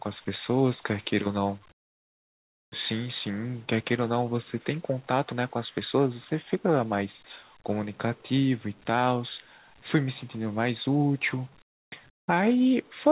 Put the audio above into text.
com as pessoas, quer queira ou não. Sim, sim, quer queira ou não, você tem contato, né, com as pessoas, você fica mais comunicativo e tal. Fui me sentindo mais útil. Aí foi